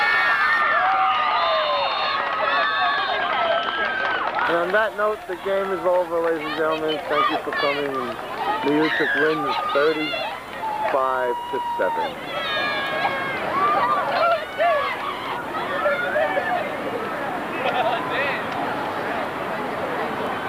the game is over, ladies and gentlemen. Thank you for coming. And U.S. wins 35 to 7.